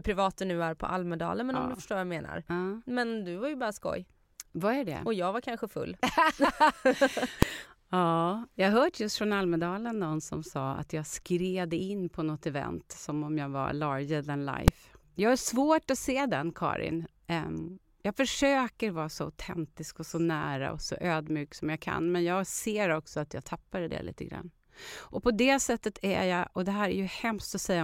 privat du nu är på Almedalen men ja. om du förstår vad jag menar. Ja. Men du var ju bara skoj. Vad är det? Och jag var kanske full. ja, jag har hört just från Almedalen någon som sa att jag skred in på något event som om jag var larger than life. Jag har svårt att se den, Karin. Um, jag försöker vara så autentisk och så nära och så ödmjuk som jag kan men jag ser också att jag tappade det lite grann. Och på det sättet är jag, och det här är ju hemskt att säga